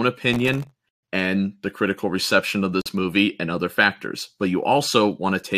opinion and the critical reception of this movie and other factors, but you also want to take